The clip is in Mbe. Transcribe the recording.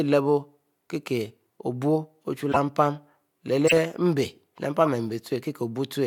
kiekieh obuoo ochiu-lehmpan leh-leh mbe, mpan mbe ute